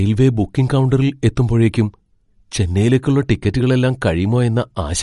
railway booking കൗണ്ടറിൽ എത്തുമ്പോഴേക്കും ചെന്നൈയിലേക്കുള്ള ടിക്കറ്റുകളെല്ലാം കഴിയുമോയെന്ന